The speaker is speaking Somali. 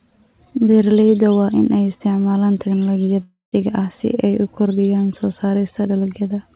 Beeraleyda waa in ay isticmaalaan teknolojiyada casriga ah si ay u kordhiyaan soo saarista dalagyada.